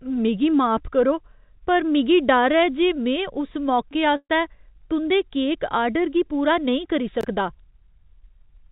मिगी माफ करो, पर मिगी डर ऐ जे में उस मौकै आस्तै तुं'दे केक ऑर्डर गी पूरा नेईं करी सकदा।